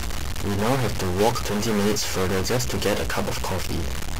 we now have to walk twenty minutes farther just to get a cup of coffee